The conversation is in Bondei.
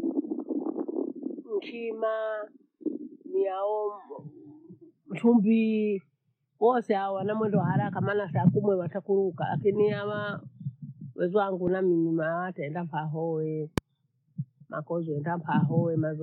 i nchima, diao chumvii wose hawa wana mwendo wa haraka maana saa kumi watakuluka. Lakini hawaa, wenzwangu na mm hawataenda mthahoe makozi wenda mha hoe